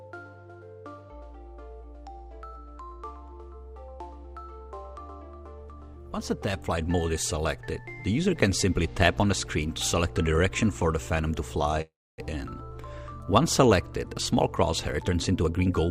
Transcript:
Once the tap flight mode is selected, the user can simply tap on the screen to select the direction for the Phantom to fly in. Once selected, a small crosshair turns into a green go